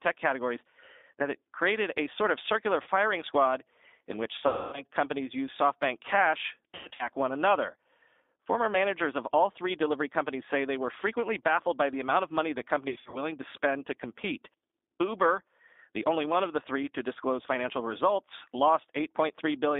tech categories that it created a sort of circular firing squad in which SoftBank companies use SoftBank cash to attack one another. Former managers of all three delivery companies say they were frequently baffled by the amount of money the companies were willing to spend to compete. Uber, the only one of the three to disclose financial results, lost $8.3 billion